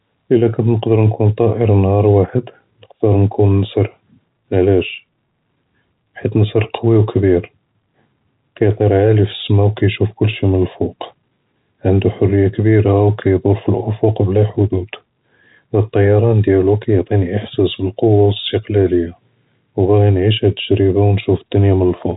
אלא כנת נقدر נקון טאיר נהאר ואחד נقدر נקון נסר, עלאש? חית אלנסר קוי וכביר, כיטיר עאלי פאלסמא וכישוף כלשי מן אלפוק, ענדו חריה כבירא וכידור פאלאפק בלא חדוד, אלטייראן דיאלו כיעטיני איחסאס בלקוה ולאסתקלליה וראדי נעש האד אלתג׳ריבה ונשוף אלדוניא מאלפוק.